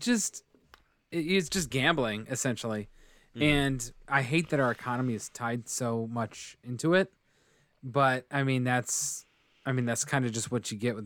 just it, it's just gambling essentially, mm. and I hate that our economy is tied so much into it. But I mean, that's I mean that's kind of just what you get with